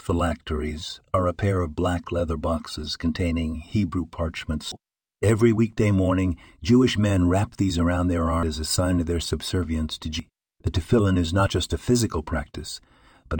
phylacteries, are a pair of black leather boxes containing Hebrew parchment Every weekday morning, Jewish men wrap these around their arm as a sign of their subservience to GD. The tefillin is not just a physical practice, but